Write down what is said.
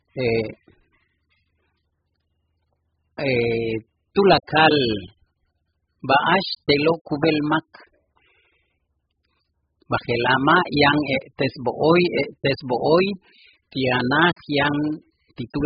tulakal b'a'ax te'lo' kub'el mak, b'aje'laj ma' e'tes b'o'oy e'tes b'o'oy ti a' naj yan ti